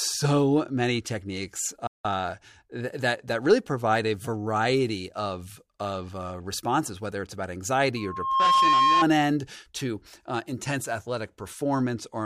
so many techniques uh, th- that, that really provide a variety of of uh, responses, whether it's about anxiety or depression on one end, to uh, intense athletic performance or,